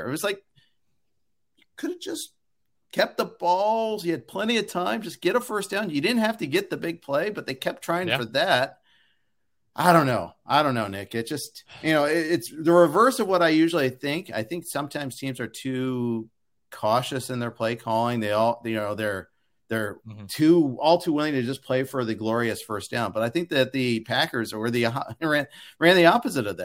it was like you could have just kept the balls you had plenty of time just get a first down you didn't have to get the big play but they kept trying yeah. for that I don't know. I don't know, Nick. It just, you know, it, it's the reverse of what I usually think. I think sometimes teams are too cautious in their play calling. They all, you know, they're they're mm-hmm. too all too willing to just play for the glorious first down. But I think that the Packers were the ran, ran the opposite of